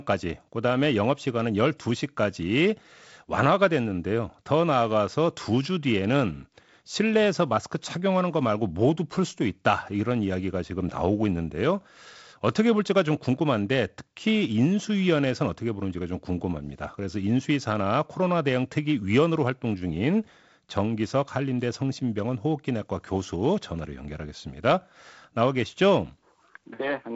그 다음에 영업시간은 12시까지 완화가 됐는데요. 더 나아가서 두 주 뒤에는 실내에서 마스크 착용하는 거 말고 모두 풀 수도 있다. 이런 이야기가 지금 나오고 있는데요. 어떻게 볼지가 좀 궁금한데 특히 인수위원회에서는 어떻게 보는지가 좀 궁금합니다. 그래서 인수위 사나 코로나 대응 특위 위원으로 활동 중인 정기석 한림대 성심병원 호흡기내과 교수 전화로 연결하겠습니다. 나와 계시죠? 네,